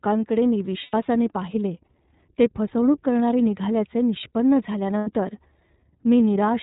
लोकांकडे मी विश्वासाने पाहिले ते फसवणूक करणारे निघाल्याचे निष्पन्न झाल्यानंतर मी निराश